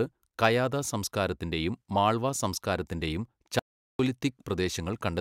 കയാത സംസ്കാരത്തിന്റെയും മാൾവ സംസ്കാരത്തിന്റെയും, ചാൽക്കോലിത്തിക് പ്രദേശങ്ങൾ